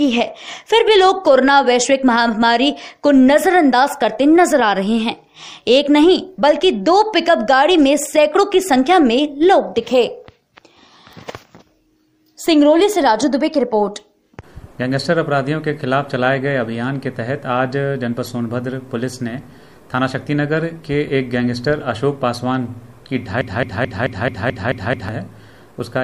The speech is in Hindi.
है फिर भी लोग कोरोना वैश्विक महामारी को नजरअंदाज करते नजर आ रहे हैं एक नहीं बल्कि दो पिकअप गाड़ी में सैकड़ों की संख्या में लोग दिखे सिंगरौली से राजू दुबे की रिपोर्ट गैंगस्टर अपराधियों के खिलाफ चलाए गए अभियान के तहत आज जनपद सोनभद्र पुलिस ने थाना शक्तिनगर के एक गैंगस्टर अशोक पासवान की ढाई है उसका